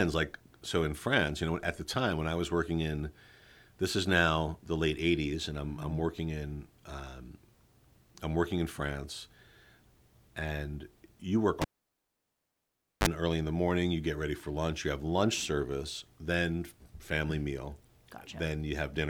Like so in France, you know, at the time when I was working in, this is now the late '80s, and I'm I'm working in um, I'm working in France, and you work early in the morning, you get ready for lunch, you have lunch service, then family meal, gotcha. then you have dinner